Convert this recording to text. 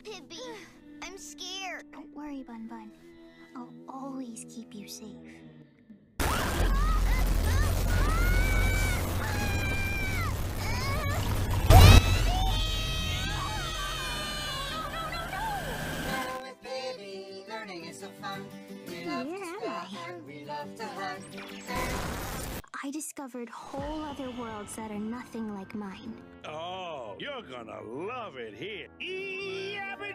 Pibby, I'm scared. Don't worry, Bun Bun. I'll always keep you safe. so fun. We love Where to spell and we love to hunt. I discovered whole other worlds that are nothing like mine. Oh, you're gonna love it here.